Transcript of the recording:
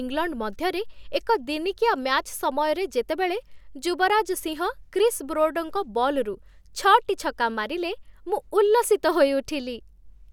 England ମଧ୍ୟରେ ଏକ ଦିନିକିଆ ମ୍ୟାଚ୍ ସମୟରେ ଯେତେବେଳେ ଯୁବରାଜ ସିଂହ କ୍ରିସ୍ ବ୍ରୋଡଙ୍କ ବଲ୍‌ରୁ ଛଅଟି ଛକା ମାରିଲେ, ମୁଁ ଉଲ୍ଲସିତ ହୋଇଉଠିଲି।